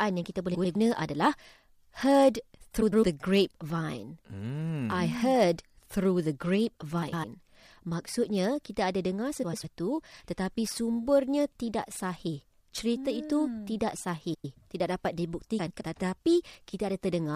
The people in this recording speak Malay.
yang kita boleh guna adalah heard through the grapevine. Mm. I heard through the grapevine. Maksudnya kita ada dengar sesuatu tetapi sumbernya tidak sahih. Cerita hmm. itu tidak sahih tidak dapat dibuktikan tetapi kita ada terdengar